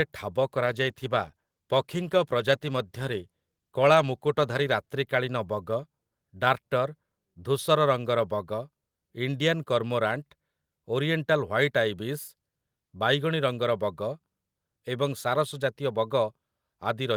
ଠାବ କରାଯାଇଥିବା ପକ୍ଷୀଙ୍କ ପ୍ରଜାତି ମଧ୍ୟରେ କଳା ମୁକୁଟଧାରୀ ରାତ୍ରିକାଳୀନ ବଗ, ଡାର୍ଟର୍, ଧୂସର ରଙ୍ଗର ବଗ, Indian cormorant, oriental white ibis, ବାଇଗଣି ରଙ୍ଗର ବଗ, ଏବଂ ସାରସ ଜାତୀୟ ବଗ ଆଦି